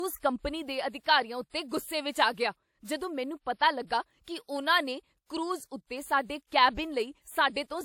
company ਦੇ ਅਧਿਕਾਰੀਆਂ ਉੱਤੇ ਗੁੱਸੇ ਵਿੱਚ ਆ ਗਿਆ ਜਦੋਂ ਮੈਨੂੰ ਪਤਾ ਲੱਗਾ ਕੀ ਉਨ੍ਹਾਂ ਨੇ ਕਰੂਜ਼ ਉੱਤੇ ਸਾਡੇ ਕੈਬਿਨ ਲਈ ਸਾਡੇ ਤੋਂ